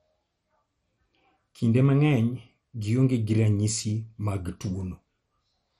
Kinde mang'eny gionge gi ranyisi mag tuono .